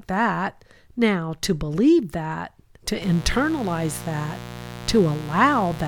that. Now, to believe that, to internalize that, to allow